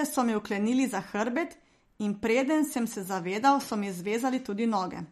so mi vklenili za hrbet, in preden sem se zavedel, so mi zvezali tudi noge.